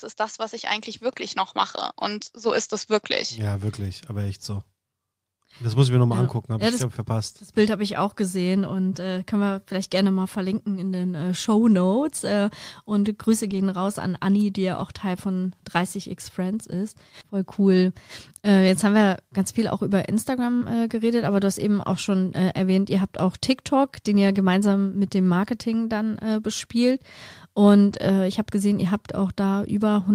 ist das, was ich eigentlich wirklich noch mache. Und so ist das wirklich. Ja, wirklich, aber echt so. Das muss ich mir nochmal ja. angucken, habe ja, ich das, verpasst. Das Bild habe ich auch gesehen und äh, können wir vielleicht gerne mal verlinken in den äh, Show Notes. Äh, und Grüße gehen raus an Anni, die ja auch Teil von 30x Friends ist. Voll cool. Äh, jetzt haben wir ganz viel auch über Instagram äh, geredet, aber du hast eben auch schon äh, erwähnt, ihr habt auch TikTok, den ihr gemeinsam mit dem Marketing dann bespielt. Und ich habe gesehen, ihr habt auch da über